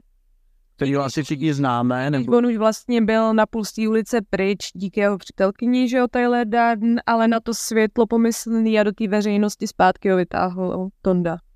který asi všichni známe. Nebo... On už vlastně byl na půl ulice pryč díky jeho přítelkyni, že jo, Tyler Darden, ale na to světlo pomyslný a do té veřejnosti zpátky ho vytáhl Tonda.